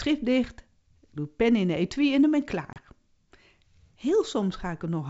schrift dicht, doe pen in de etui en dan ben ik klaar. Heel soms ga ik er nog